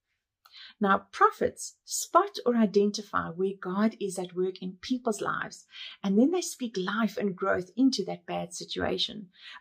Now, prophets spot or identify where God is at work in people's lives, and then they speak life and growth into that bad situation.